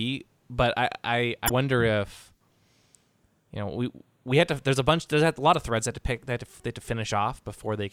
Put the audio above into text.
be, but I, I, I wonder if you know we we had to. There's a bunch. There's a lot of threads that to pick that to, they have to finish off before they